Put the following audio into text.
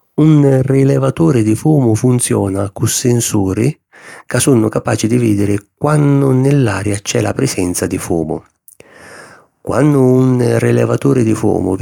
Un rilevaturi di fumu funziona cu sensuri ca sunnu capaci di vìdiri quannu nni l’aria c’è la prisenza di fumu. Quannu un rilevaturi di fumu